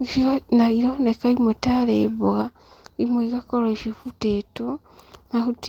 na ironeka imwe tarĩ mboga, imwe igakorwo cibutĩtwo mahuti